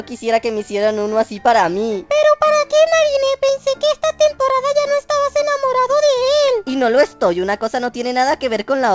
quisiera que me hicieran uno así para mí. Pero ¿para qué, Marine? Pensé que esta temporada ya no estabas enamorado de él. Y no lo estoy, una cosa no tiene nada que ver con la